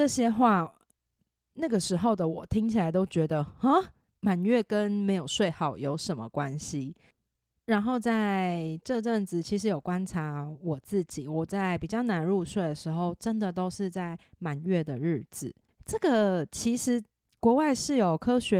些话，那个时候的我听起来都觉得啊，满月跟没有睡好有什么关系？然后在这阵子，其实有观察我自己，我在比较难入睡的时候，真的都是在满月的日子。这个其实国外是有科